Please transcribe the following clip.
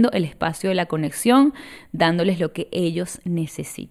el espacio de la conexión, dándoles lo que ellos necesitan.